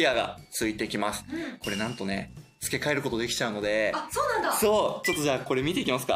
アがついてきます。うん、これなんとね、付け替えることできちゃうので。あ、そうなんだそうちょっとじゃあこれ見ていきます